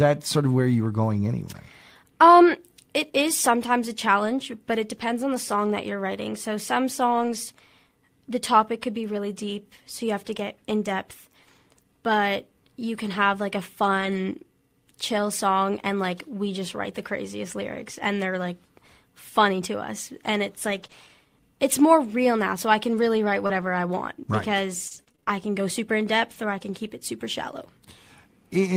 that sort of where you were going anyway? Um, it is sometimes a challenge, but it depends on the song that you're writing. So some songs, the topic could be really deep, so you have to get in depth, but you can have like a fun, chill song, and like we just write the craziest lyrics, and they're like funny to us, and it's like it's more real now, so I can really write whatever I want right. because I can go super in depth or I can keep it super shallow in